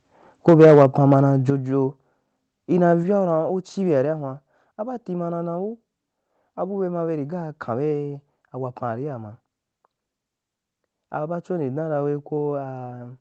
ko bea wapan mana jojo ina vyu dan u chi bearīa huan abaafu ma na dan we ebu be ma be kan be wapan aria ma abacho ndì dan i ra we ko a